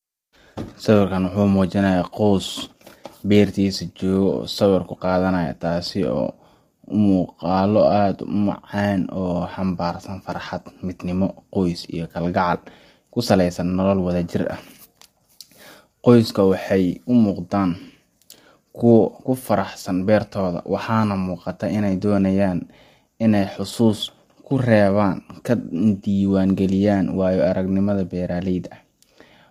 Sawarkan wuxu mujinaya qoys bertisa joga oo sawar kuqadhanayo tasi oo muuqalo add umacan o hambarsan farxad midnimo qoys iyo kalgacal kusalesan nolol wadha jir ahh, qoyska waxey umuqdan kuwa kufaraxsan bertodha waxana muqata iney donayan iney xasus kureban kana diwan galiyan waya aragnimadha beraleyda,